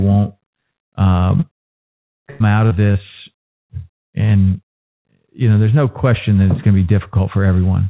won't um, come out of this and you know there's no question that it's going to be difficult for everyone